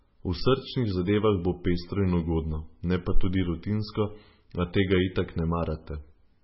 V srčnih zadevah bo pestro in ugodno, ne pa tudi rutinsko, a tega itak ne marate.